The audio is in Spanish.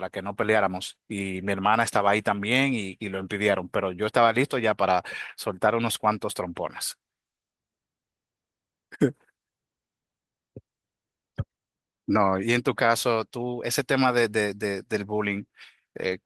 que no peleáramos y mi hermana estaba ahí también y, y lo impidieron, pero yo estaba listo ya para soltar unos cuantos trompones. No, y en tu caso, tú, ese tema de, de- de- del bullying, eh,